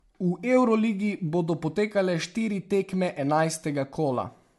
V evroligi bodo potekale štiri tekme enajstega kola.